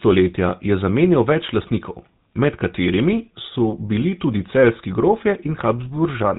stoletja je zamenjal več lastnikov, med katerimi so bili tudi celjski grofje in Habsburžani.